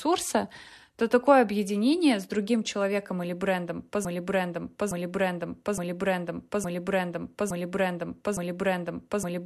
ресурса, то такое объединение с другим человеком или брендом позволяет